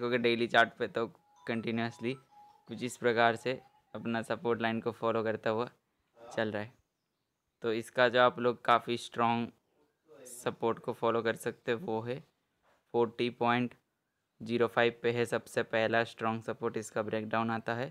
देखोगे daily chart पे तो कंटिन्यूसली कुछ इस प्रकार से अपना सपोर्ट लाइन को फॉलो करता हुआ चल रहा है तो इसका जो आप लोग काफ़ी स्ट्रॉन्ग सपोर्ट को फॉलो कर सकते वो है फोर्टी पॉइंट जीरो फाइव पे है सबसे पहला स्ट्रॉन्ग सपोर्ट इसका ब्रेकडाउन आता है